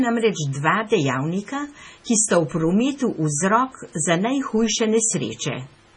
namreč dva dejavnika, ki sta v prometu vzrok za najhujše nesreče.